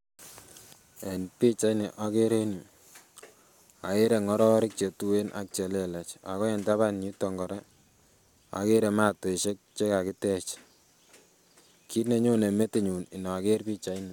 En pichait ni okere en yuu okere ng'ororik chetuen ak chelelach ako en taban yuton kora okere matosiek chekakitech. Kit nenyone metinyun inoker pichait ni